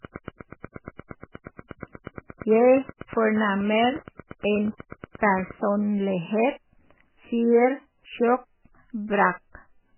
Jeg fornemmer en personlighet, sier Skjåk Bræk.